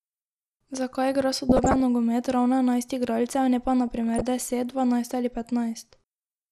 Zakaj igra sodoben nogomet ravno enajst igralcev, ne pa na primer deset, dvanajst ali petnajst?